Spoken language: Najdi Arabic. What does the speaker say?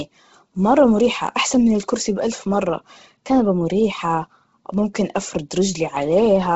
مرة مريحة, أحسن من الكرسي بألف مرة, الكنبة مريحة, ممكن أفرد رجلي عليها,